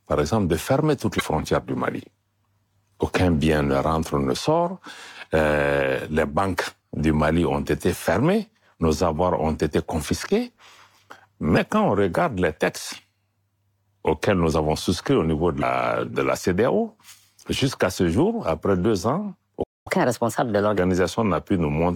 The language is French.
par exemple, de fermer toute frontière du Mali. Aucun bien ne rentre, ne sort. Euh, les banques du Mali ont été fermées, nos avoirs ont été confisqués. Mais quand on regarde les textes auxquels nous avons souscrit au niveau de la, de la CDAO, jusqu'à ce jour, après deux ans, aucun responsable de l'organisation n'a pu nous montrer